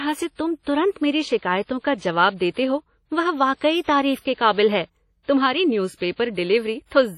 से तुम तुरंत मेरी शिकायतों का जवाब देते हो वह वाकई तारीफ के काबिल है। तुम्हारी न्यूज़पेपर डिलीवरी तो